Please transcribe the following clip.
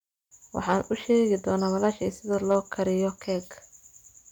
Waxaan u sheegi doonaa walaashay sida loo kariyo keeg.